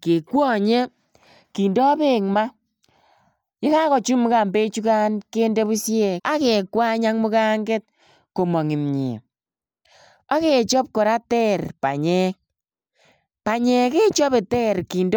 kekwonyee kindoo beek maa. Yekakochumugan bechukan kinde busyeek ak kekwany ak muganget komong imiet. Ak kechob kora ter banyeek, banyek kechobee ter kindo